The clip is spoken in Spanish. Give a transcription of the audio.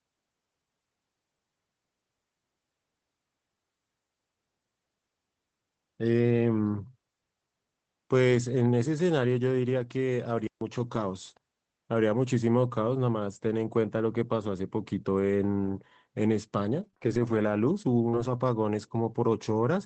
Em, pues en ese escenario yo diría que habría mucho caos. Habría muchísimo caos, nada más ten en cuenta lo que pasó hace poquito en, en España, que se fue la luz, hubo unos apagones como por ocho horas